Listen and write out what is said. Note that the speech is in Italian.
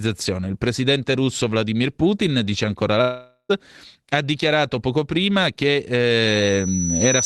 Il presidente russo Vladimir Putin, dice ancora la ha dichiarato poco prima che eh, era stato